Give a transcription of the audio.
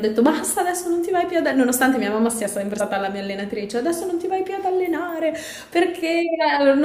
detto: Basta, adesso non ti vai più ad allenare. Nonostante mia mamma sia sempre stata la mia allenatrice, adesso non ti vai più ad allenare perché eh, non